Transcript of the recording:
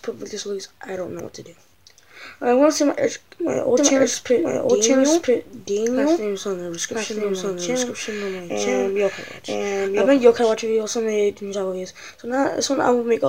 put Victor Solis. I don't know what to do. I want to see my, my old channel, just put Daniel. Last name is on the description on my channel and Yokai Watch. I've been Yokai Watch videos, so many Ninjago videos. So now this one I will make a